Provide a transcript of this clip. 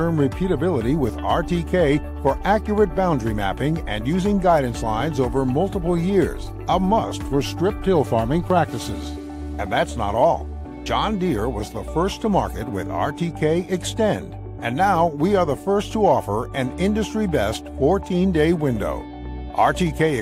repeatability with RTK for accurate boundary mapping and using guidance lines over multiple years, a must for strip till farming practices. And that's not all. John Deere was the first to market with RTK Extend, and now we are the first to offer an industry-best 14-day window. RTK